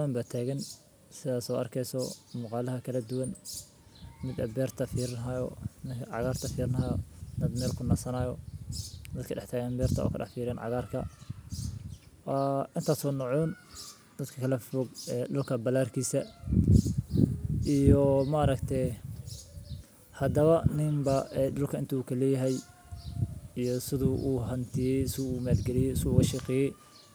baah taageen sa so arkaayso muuqaalaha keli duwan mid abeerta fiirin haayo meesha cagaarta fiirin haayo dad meel ku nasanaayo. Dadka dhexe taageen beerta oo kala fiirin cagaarka. Ah inta soo noocoon dadka kala fog ee dhulka ballaarkiisa iyo ma reegte hadaba ninba ee dhulka intuu keli hay iyo siduu u hanti suu u meel geli suub way shaqey